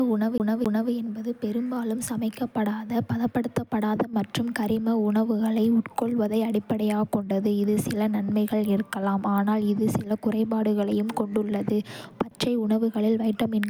உணவு என்பது பெரும்பாலும் சமைக்கப்படாத, பதப்படுத்தப்படாத மற்றும் கரிம உணவுகளை உட்கொள்வதை அடிப்படையாகக் கொண்டது. இது சில நன்மைகள் இருக்கலாம், ஆனால் இது சில குறைபாடுகளையும் கொண்டுள்ளது. பச்சை உணவுகளில் வைட்டமின்கள்,